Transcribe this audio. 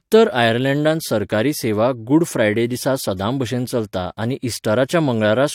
उत्तर आयर्लंडात सरकारी सेवा गुड फ्रायडे दिसा सदांभशेन चलता आनी इस्टराच्या मंगळारा